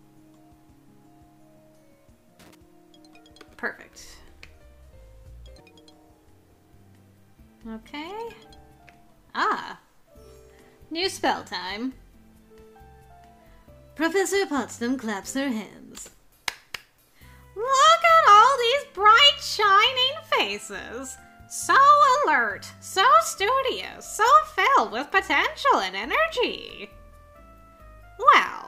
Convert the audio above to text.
Perfect. Okay. Ah. New spell time. Professor Potsdam claps her hands. Look at all these bright, shining faces! So alert, so studious, so filled with potential and energy. Well,